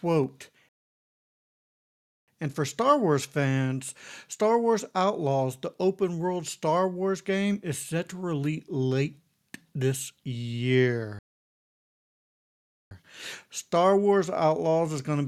quote. And for Star Wars fans, Star Wars Outlaws, the open world Star Wars game, is set to release late this year. Star Wars Outlaws is going to